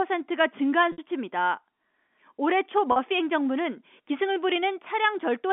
증가한 수치입니다. 올해 초 머피 행정부는 기승을 부리는 차량 절도